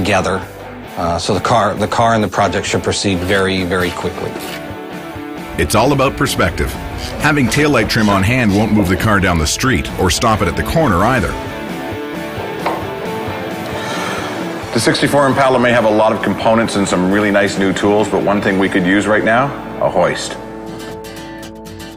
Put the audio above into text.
together. Uh, so the car, the car and the project should proceed very, very quickly. It's all about perspective. Having taillight trim on hand won't move the car down the street or stop it at the corner either. The 64 Impala may have a lot of components and some really nice new tools, but one thing we could use right now, a hoist.